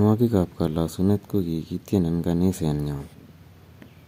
Tienwokik ab kalasunet kokikitien eng kaniset nyon